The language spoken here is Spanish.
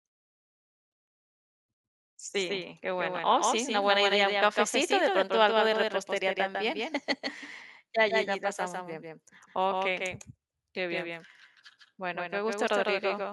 Sí, qué bueno. Oh, sí, una buena idea. Un cafecito, de pronto algo de repostería también. Y allí la pasamos bien. Ok, qué bien. Bueno, qué gusto, Rodrigo,